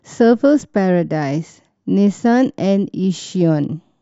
Surfer's Paradise Nissan and Yishion